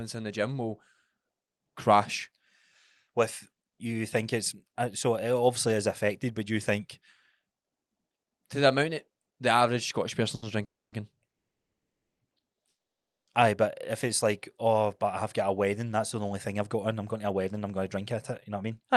in the gym will crash. With you think it's uh, so it obviously is affected, but you think to the amount it, the average Scottish person's drinking. Aye, but if it's like, oh, but I've got a wedding, that's the only thing I've got on. I'm going to a wedding, I'm going to drink at it. You know what I mean?